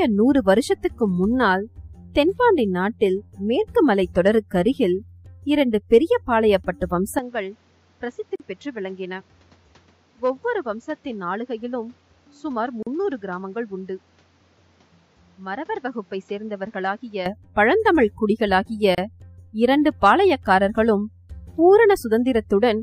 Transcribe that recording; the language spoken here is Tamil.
நூறு வருஷத்துக்கு முன்னால் தென்பாண்டி நாட்டில் மேற்கு மலை தொடருக்கருகில் இரண்டு பெரிய பாளையப்பட்டு வம்சங்கள் பிரசித்தி பெற்று விளங்கின ஒவ்வொரு வம்சத்தின் நாளுகையிலும் சுமார் முன்னூறு கிராமங்கள் உண்டு மரவர் வகுப்பை சேர்ந்தவர்களாகிய பழந்தமிழ் குடிகளாகிய இரண்டு பாளையக்காரர்களும் பூரண சுதந்திரத்துடன்